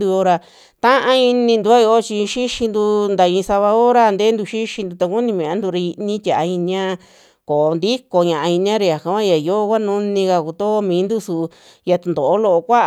yoo ra ta'a initua yoo chi xixitu nta i'i sava hora teentu xixintu ta kuni miantu ra ini tia'a inia, koo ntiko ñaa inira yaka kua ya yo'o kua nunika kutoo mintu su ya tuntoo loo kuaa